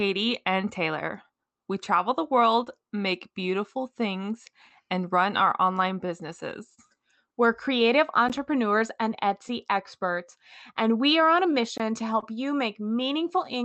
Katie and Taylor. We travel the world, make beautiful things, and run our online businesses. We're creative entrepreneurs and Etsy experts, and we are on a mission to help you make meaningful